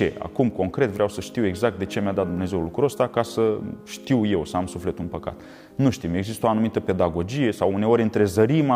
Acum, concret, vreau să știu exact de ce mi-a dat Dumnezeu lucrul ăsta ca să știu eu, să am sufletul păcat. Nu știm, există o anumită pedagogie sau uneori întrezărim